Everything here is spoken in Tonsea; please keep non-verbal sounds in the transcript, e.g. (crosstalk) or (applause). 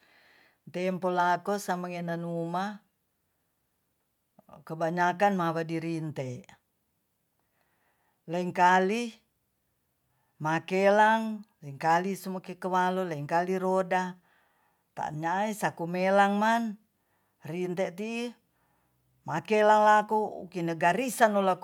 (noise) tempo lako sangena manggenuma kebanyakan mawaderinte lengkali makelang lengkali momake soalo lengkali roda tanyae sakumelang man rinte tii makelalaku kinegarisan lolaku